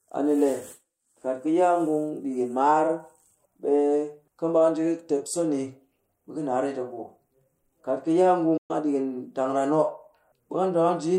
A ni le kat ka yaa ngung dikin maar, ɓe ka mbaa ka nji ka tep so ni, ɓe ka naa ret a buu. Kat ka yaa ngung a ɗikin tang ran oh ɓe ka ka nji